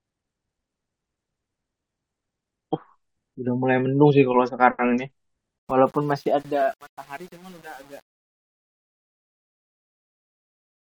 Udah mulai mendung sih kalau sekarang ini. Walaupun masih ada matahari, cuman udah agak nyumput mataharinya.